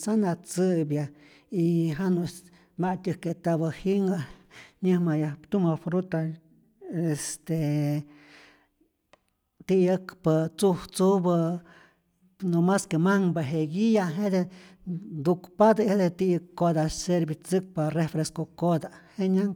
manzana tzäpya y janusy ma'tyäjke'tapä jinhä nyäjmayaj tumä fruta este ti'yäkpa tzujtzupä, nomas que manhpa je guiya, jete ntukpatä jete ti'yäk'kota servitzäkpa refresco'kota', jenyanhkä'.